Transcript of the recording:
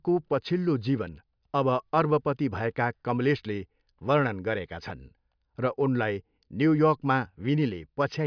पछिल्लो जीवन अब अर्बपति भएका कमलेशले वर्णन गरेका छन् र उनलाई न्युयोर्कमा विनीले